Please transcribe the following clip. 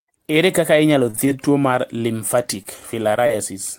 Ere kaka inyalo thiedh tuo mar lymphatic filariasis?